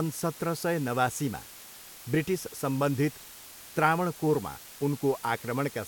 सत्र सय नवासीमा ब्रिटिस सम्बन्धित त्रावणकोरमा उनको आक्रमणका